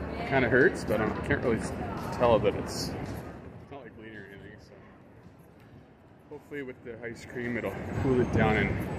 kind of hurts, but I can't really tell that it's, it's not like bleeding or anything. So hopefully with the ice cream, it'll cool it down